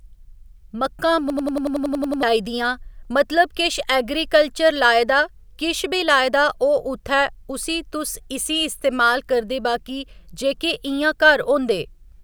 मक्कां लाई दियां मतलब किश ऐगरीकल्चर लाए दा किश बी लाए दा ओह् उत्थै उसी तुस इसी इस्तेमाल करदे बाकी जेह्‌के इ'यां घर होंदे